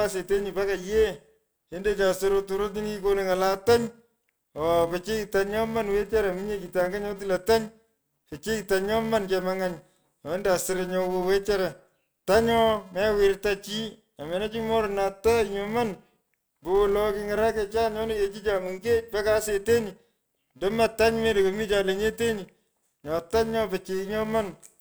asetenyi mpaka yee. Lendecha soro tororot nyini ki konu ny’ala tany oo pichy tany nyoman wechora mominye kitu anya nyo tiloy tany. Pichiy tany nyoman chemongany nyo endan soro wow wechora; tany oo mewirta chi namena chi morna tagh nyoman ombowolo kiny’arakesha nyoni kechichaa minyech mpaka asetenyi. ndomo tany mendo komicha lenyenteni. nyo tany nyo pichiy.